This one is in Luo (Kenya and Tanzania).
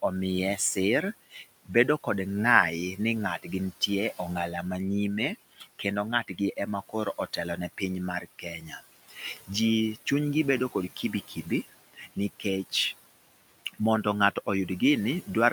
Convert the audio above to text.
omiye sir, bedo kod ng'ayi ni ng'at gi nitie ong'ala ma nyime kendo ng'at gi e ma koro otelo ne piny mar Kenya. Ji chunygi bedo kod kibikibi nikech, mondo ng'ato oyud gini, dwarore